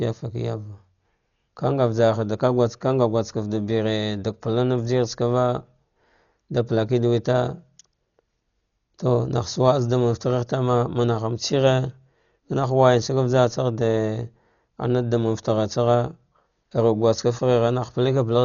yafva kanja vaja, kanga guskefte da bere dag palani vijirtsa kava, da palaki da wata to naisauwa azdamda fateghe tama, manah matse gha ka warsage vajartsaghe de and de damang fate ghartsaghen ruk guskefte gheghe patek apalaghe